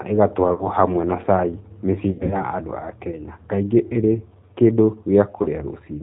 ĩgatwarwo hamwe na cai mĩciĩ-inĩ ya andũ a Kenya, kaingĩ ĩrĩ kĩndũ gĩa kũrĩa rũcinĩ.